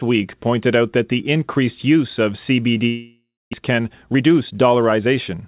week, pointed out that the increased use of CBDCs can reduce dollarization